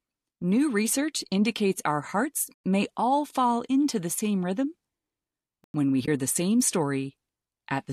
new research indicates our hearts may all fall into the same rhythm when we hear the same story at the